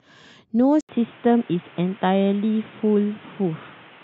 no system is entirely foolproof